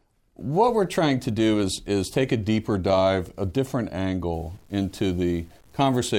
what we're trying to do is, is take a deeper dive, a different angle into the conversation